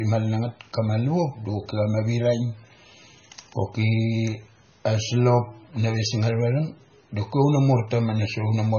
semalnangeth. Kama luop doki chama aviraing choki athavasiop nave sungathava thung doki auna morta ma na sothauno